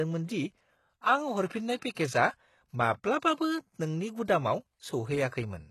हादोंमोन दि आं हरफिन्नाय पेकेजआ माब्लाबाबो नोंनि गुदामाव सौहैयाखैमोन!